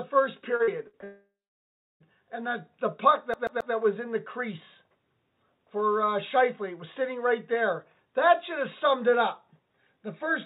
first period and and that the puck that was in the crease for uh, Scheifele was sitting right there. That should have summed it up. The first